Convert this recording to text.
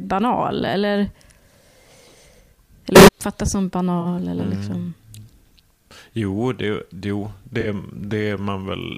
banal eller, eller uppfattas som banal? Eller mm. liksom? Jo, det, jo det, det är man väl